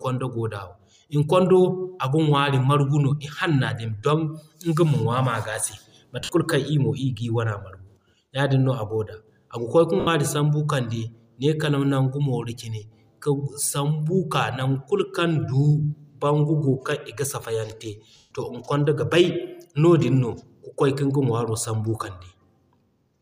Nkondo goo da, Nkondo aga ŋwaari margu no i hanna dumi don i ga ma ŋwa m'a g'a se mate kulu kaŋ ii mo ii gir wana margu. Yaadin no a goo da, aga kwaay ka ŋwaari sambu kande nee kala nangu mooro cine ka sambu ka nan kulu kaŋ duubangu goo kaŋ i ga safa yaŋ te. To Nkondo ga bay noodin no ka kwaay kiŋ ga ŋwaaro sambu kande